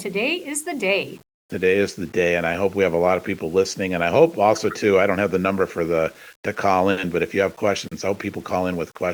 today is the day. Today is the day. And I hope we have a lot of people listening. And I hope also, too, I don't have the number for the to call in, but if you have questions, I hope people call in with